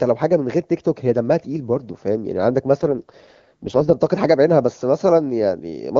لو حاجه من غير تيك توك هي دمها تقيل برضه فاهم يعني عندك مثلا مش قصدي انتقد حاجه بعينها بس مثلا يعني